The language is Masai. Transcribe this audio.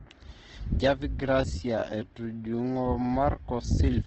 Javi Gracia etujungo Marco Silva,